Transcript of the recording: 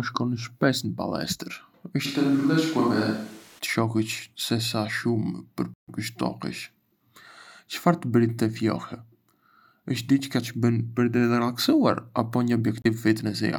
shkon shpesh në palestër... është e mrekullueshme të shohësh se sa shumë po përkushtohesh. Çfarë të bëri të filloje? Është diçka çë bën për t'u relaksuar apo ke një objektiv fitnesi